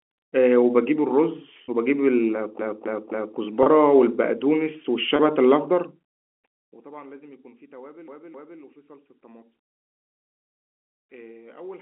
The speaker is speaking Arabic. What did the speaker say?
آه وبجيب الرز وبجيب الكزبرة والبقدونس والشبت الاخضر وطبعا لازم يكون فيه توابل وفيه صلصة طماطم آه اول